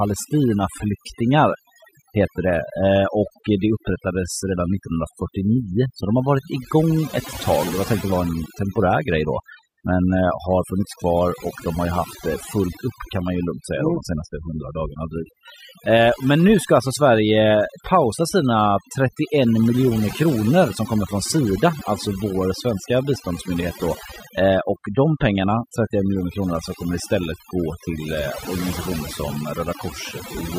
Palestina flyktingar heter det. Eh, och det upprättades redan 1949 så de har varit igång ett tag. Det var tänkt att vara en temporär grej då men eh, har funnits kvar och de har ju haft eh, fullt upp kan man ju lugnt säga då, mm. de senaste hundra dagarna drygt. Men nu ska alltså Sverige pausa sina 31 miljoner kronor som kommer från Sida, alltså vår svenska biståndsmyndighet då. Och de pengarna, 31 miljoner kronor alltså, kommer istället gå till organisationer som Röda Korset och